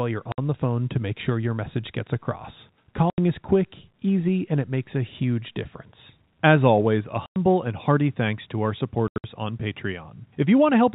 while you're on the phone to make sure your message gets across. Calling is quick, easy, and it makes a huge difference. As always, a humble and hearty thanks to our supporters on Patreon. If you want to help